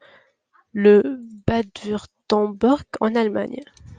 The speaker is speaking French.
le Bade-Wurtemberg, en Allemagne.